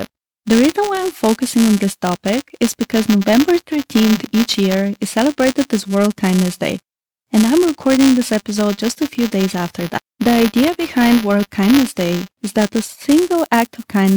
The reason why I'm focusing on this topic is because November 13th each year is celebrated as World Kindness Day. And I'm recording this episode just a few days after that. The idea behind World Kindness Day is that a single act of kindness